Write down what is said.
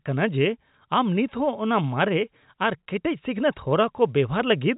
ᱠᱟᱱᱟ ᱡᱮ ᱟᱢ ᱱᱤᱛᱦᱚᱸ ᱚᱱᱟ ᱢᱟᱨᱮ ᱟᱨ ᱠᱮᱴᱮᱡ ᱥᱤᱠᱷᱱᱟᱹᱛ ᱦᱚᱨᱟ ᱠᱚ ᱵᱮᱣᱦᱟᱨ ᱞᱟᱹᱜᱤᱫ